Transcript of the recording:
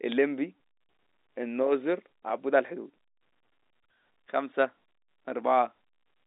الليمبي الناظر عبود على الحدود خمسة أربعة